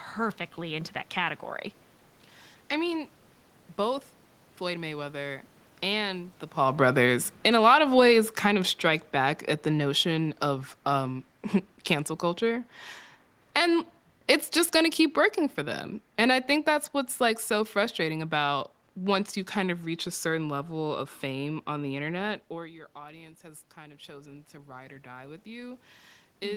perfectly into that category. I mean, both Floyd Mayweather and the Paul brothers, in a lot of ways, kind of strike back at the notion of um, cancel culture. And it's just going to keep working for them. And I think that's what's like so frustrating about once you kind of reach a certain level of fame on the internet or your audience has kind of chosen to ride or die with you is mm-hmm.